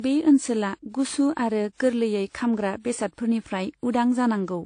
बे ओनसोला गुसु आरो गोरलैयै खामग्रा बेसादफोरनिफ्राय उदां जानांगौ।